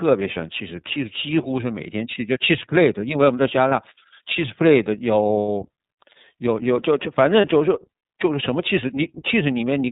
特别喜欢汽水，汽水几乎是每天吃，就 cheese plate，因为我们在加拿大，cheese plate 有有有就就反正就是就是什么汽水，你汽水里面你